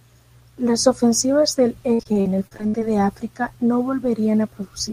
Las ofensivas del Eje en el frente de África no volverían a producirse.